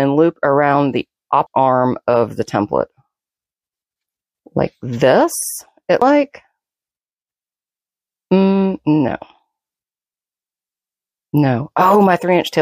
then loop around the opposite arm of the template like this, it like. Mm, no. No. Oh, my three inch tail